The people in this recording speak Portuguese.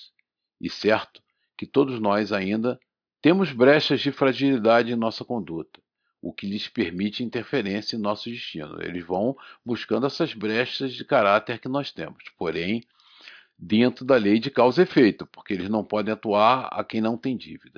E certo que todos nós ainda temos brechas de fragilidade em nossa conduta, o que lhes permite interferência em nosso destino. Eles vão buscando essas brechas de caráter que nós temos, porém, dentro da lei de causa e efeito, porque eles não podem atuar a quem não tem dívidas.